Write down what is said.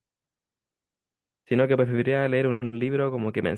Sino que preferiría leer un libro como que me